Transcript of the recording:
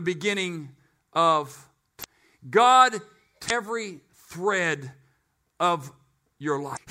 beginning of God every thread of your